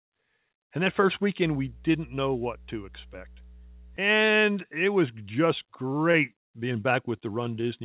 And that first weekend, we didn't know what to expect. And it was just great being back with the Run Disney